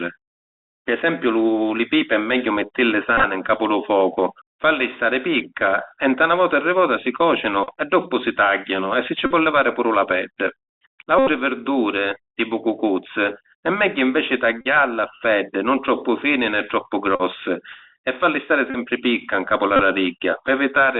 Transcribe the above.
Pi esempiu li pipi è megghiu mittilli sani ‘n capu lu focu, falli stari picca e, nta na vota e rivota, si còcinu e doppu si tagghianu e si ci po’ livari puru la peddi. L’autri virduri, tipu cucuzzi, è megghiu inveci tagghialli a feddi nun troppu fini né troppu grossi e falli stari sempri picca ‘ncapu la gradigghia pi evitari